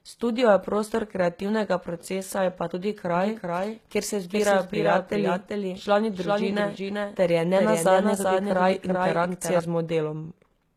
Studio je prostor kreativnega procesa, je pa tudi kraj, kjer se zbirajo prijatelji, člani družine ter je nenazadnje tudi kraj interakcije z modelom.